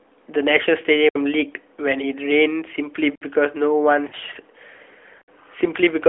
the National Stadium leaked when it rained simply because no ones simply because